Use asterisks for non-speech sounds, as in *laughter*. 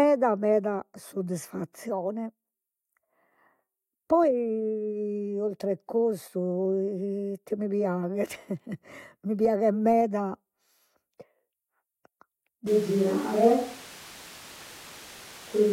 meda meda soddisfascione, poi *hesitation* oltre custu, ite mi piaghet? *laughs* mu piaghet meda de girare, quindi